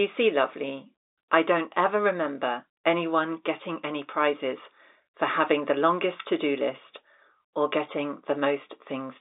You see, lovely, I don't ever remember anyone getting any prizes for having the longest to do list or getting the most things